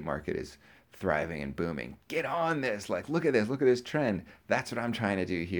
market is thriving and booming get on this like look at this look at this trend that's what i'm trying to do